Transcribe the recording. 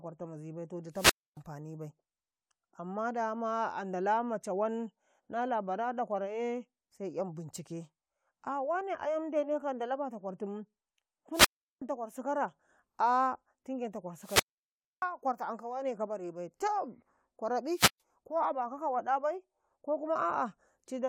kwarta mizibai ditama bai a ndala ma cawan nala bara ɗakwaraye sai 'yan teɗau a'a nga 'yamfa ndalau bata kwartum ku tingenta kwarsu kara? a tingenta kwarsu a kwartau anka ngaƃi ka barebai caƃ ka barebai ko abakau ka waɗabai ko kuma a'a cidansu